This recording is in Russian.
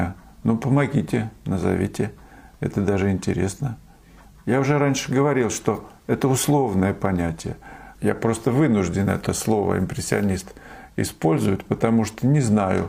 Ну помогите, назовите. Это даже интересно. Я уже раньше говорил, что это условное понятие. Я просто вынужден это слово импрессионист использовать, потому что не знаю,